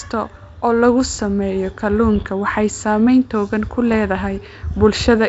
kasta oo lagu sameeyo kalluunku waxay saamayn togan ku leedahay bulshada